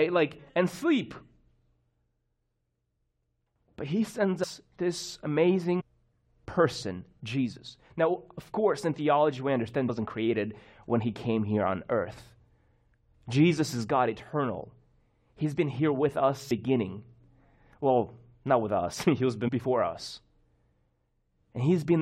Like, and sleep. But he sends us this amazing person, Jesus. Now, of course, in theology, we understand wasn't created when he came here on earth. Jesus is God eternal. He's been here with us since beginning. Well, not with us, he was been before us. And he's been